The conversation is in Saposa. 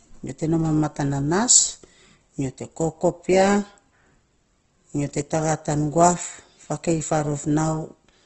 nyo kokop ya nyo te tagaa tan guaf. Faakei faarof nau